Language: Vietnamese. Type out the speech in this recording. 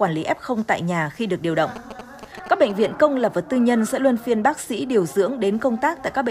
quản lý F0 tại nhà khi được điều động. Các bệnh viện công lập và tư nhân sẽ luân phiên bác sĩ điều dưỡng đến công tác tại các